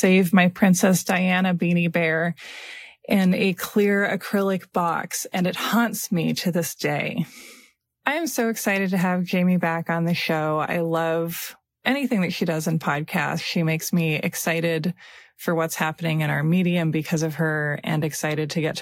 save my Princess Diana beanie bear in a clear acrylic box, and it haunts me to this day. I am so excited to have Jamie back on the show. I love anything that she does in podcasts. She makes me excited for what's happening in our medium because of her and excited to get